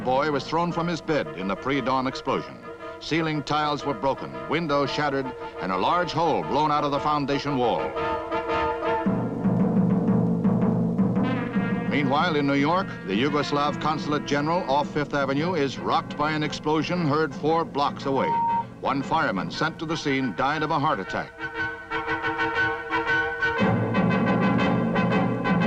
boy was thrown from his bed in the pre-dawn explosion. Ceiling tiles were broken, windows shattered, and a large hole blown out of the foundation wall. Meanwhile, in New York, the Yugoslav Consulate General off Fifth Avenue is rocked by an explosion heard four blocks away. One fireman sent to the scene died of a heart attack.